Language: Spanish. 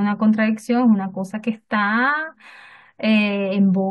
una contradicción, una cosa que está eh, en boga